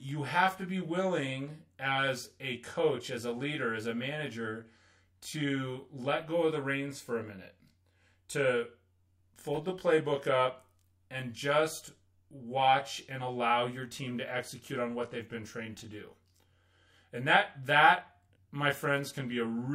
you have to be willing as a coach, as a leader, as a manager to let go of the reins for a minute, to fold the playbook up and just watch and allow your team to execute on what they've been trained to do. And that that my friends can be a